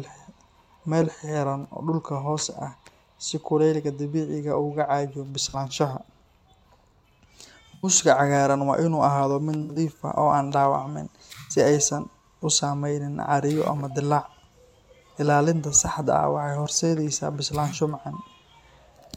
meel xiran oo dhulka hoose ah si kuleylka dabiiciga ah uu uga caawiyo bislaanshaha. Muuska cagaaran waa inuu ahaado mid nadiif ah oo aan dhaawacmin, si aysan u samaynin caariyo ama dillaac. Ilaalinta saxda ah waxay horseedaysaa bislaansho macaan.